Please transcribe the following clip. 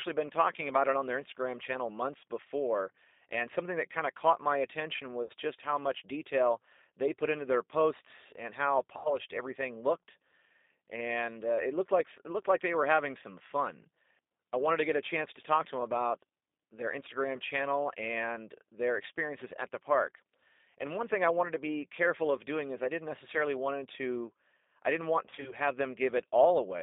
been talking about it on their Instagram channel months before, and something that kind of caught my attention was just how much detail they put into their posts and how polished everything looked. And uh, it looked like it looked like they were having some fun. I wanted to get a chance to talk to them about their Instagram channel and their experiences at the park. And one thing I wanted to be careful of doing is I didn't necessarily wanted to I didn't want to have them give it all away.